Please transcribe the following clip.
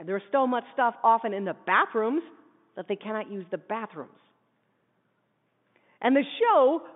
There's so much stuff often in the bathrooms that they cannot use the bathrooms. And the show